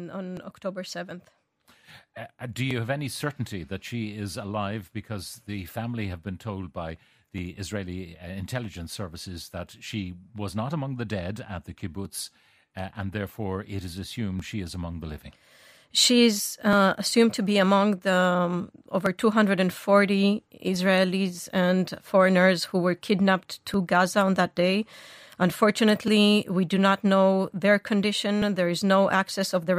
on October 7th. Uh, uh, do you have any certainty that she is alive? Because the family have been told by the Israeli uh, intelligence services that she was not among the dead at the kibbutz, uh, and therefore it is assumed she is among the living. She's uh, assumed to be among the um, over 240 Israelis and foreigners who were kidnapped to Gaza on that day. Unfortunately, we do not know their condition. There is no access of the